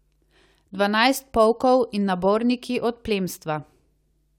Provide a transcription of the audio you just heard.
Dvanajst polkov in naborniki od plemstva.